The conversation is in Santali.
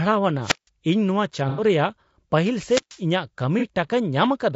ᱦᱟᱦᱟᱲᱟᱣᱟᱱᱟᱜ ! ᱤᱧ ᱱᱚᱣᱟ ᱪᱟᱸᱫᱚ ᱨᱮᱭᱟᱜ ᱯᱟᱹᱦᱤᱞ ᱤᱧᱟᱜ ᱠᱟᱹᱢᱤ ᱴᱟᱠᱟᱧ ᱧᱟᱢ ᱟᱠᱟᱫᱟ